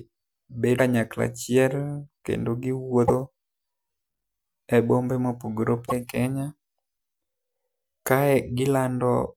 bedo kanyakla achiel kendo gi wuotho e bombe ma opogore e kenya kae, ilando